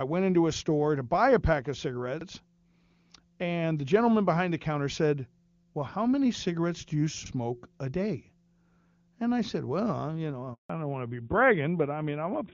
went into a store to buy a pack of cigarettes, and the gentleman behind the counter said, Well, how many cigarettes do you smoke a day? And I said, Well, you know, don't want to be bragging, but I mean, I'm up